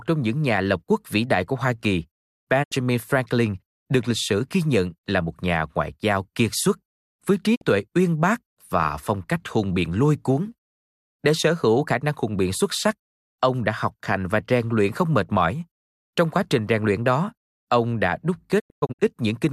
trong những nhà lập quốc vĩ đại của Hoa Kỳ, Benjamin Franklin được lịch sử ghi nhận là một nhà ngoại giao kiệt xuất với trí tuệ uyên bác và phong cách hùng biện lôi cuốn. Để sở hữu khả năng hùng biện xuất sắc, ông đã học hành và rèn luyện không mệt mỏi. Trong quá trình rèn luyện đó, ông đã đúc kết không ít những kinh